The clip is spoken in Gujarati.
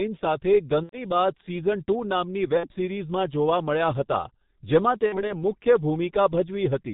જૈન સાથે 'Gandi Baat' season two web વેબ સિરીઝમાં જોવા મળ્યાં હતાં, જેમાં તેમણે મુખ્ય ભૂમિકા ભજવી હતી.